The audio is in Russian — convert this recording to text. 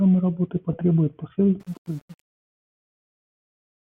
работы потребует последовательных политических усилий.